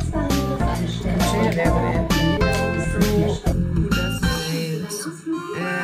Lehrerin Fu, das Mails, ähm,